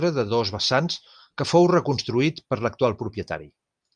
de dos vessants que fou reconstruït per l'actual propietari.